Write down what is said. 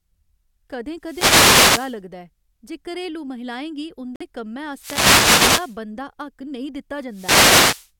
कदें कदें मिगी बुरा लगदा ऐ जे घरेलू महिलाएं गी उं'दे कम्मै आस्तै उं'दा बनदा हक्क नेईं दित्ता जंदा ऐ।